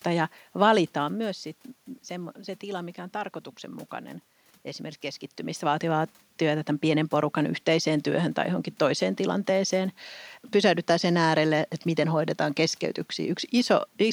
ja valitaan myös sit se, se tila, mikä on tarkoituksenmukainen. Esimerkiksi keskittymistä vaativaa työtä tämän pienen porukan yhteiseen työhön tai johonkin toiseen tilanteeseen. Pysäydytään sen äärelle, että miten hoidetaan keskeytyksiä. Yksi iso,